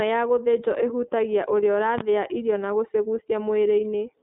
ya gũthĩnjwo ĩhutagia ũrĩa ũrathĩa irio na gũcigucia mwĩrĩ-inĩ.